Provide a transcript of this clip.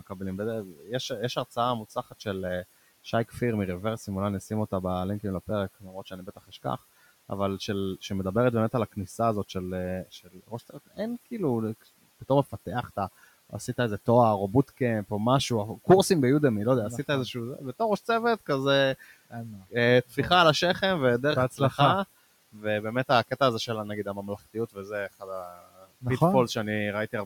שמקבלים. יש, יש הרצאה מוצלחת של אה, שי כפיר מרוורסים, אולי אני אשים אותה בלינקים לפרק, למרות שאני בטח אשכח, אבל של, שמדברת באמת על הכניסה הזאת של, אה, של ראש צוות. אין כאילו, בתור מפתח, אתה עשית איזה תואר או בוטקאמפ או משהו, קורסים ביודמי, לא יודע, נכון. עשית איזשהו... בתור ראש צוות, כזה... אין מה. טפיחה על השכם ודרך הצלחה. ובאמת הקטע הזה של נגיד הממלכתיות וזה אחד הפיטפולס נכון. שאני ראיתי